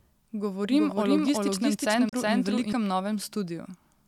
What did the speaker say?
Govorim o logističnem centru in velikem novem studiu.